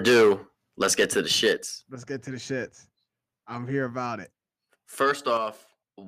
ado, let's get to the shits. Let's get to the shits. I'm here about it. First off,